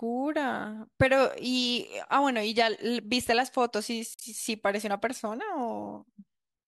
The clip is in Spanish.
locura. Pero, y, ah, bueno, y ya l- viste las fotos y si, si parece una persona o...